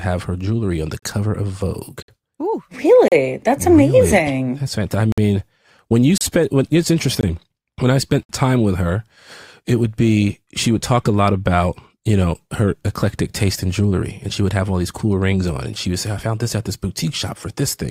have her jewelry on the cover of Vogue. Ooh, really? That's amazing. Really? That's fantastic. I mean, when you spent, when, it's interesting. When I spent time with her, it would be she would talk a lot about you know her eclectic taste in jewelry, and she would have all these cool rings on, and she would say, "I found this at this boutique shop for this thing,"